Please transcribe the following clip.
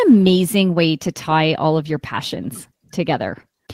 amazing way to tie all of your passions together.